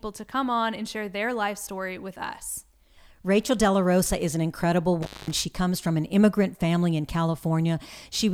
to come on and share their life story with us. Rachel Della Rosa is an incredible She comes from an immigrant family in California. She